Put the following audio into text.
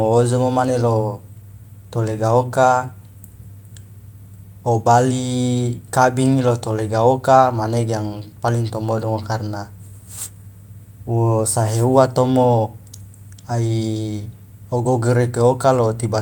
oojomo mane lo tolega oka wo bali kabingi lo to lega oka manege yang paling tomodongo karna wo sahe uwa tomo ai ogogere keoka lo tiba